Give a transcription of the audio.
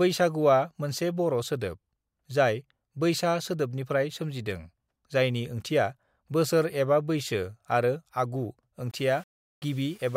बैसागुआ मोनसे बर' सोदोब, जाय बैसा सोदोबनिफ्राय सोमजिदों जायनि ओंथिया बोसोर एबा बैसो आरो आगु ओंथिया गिबि एबा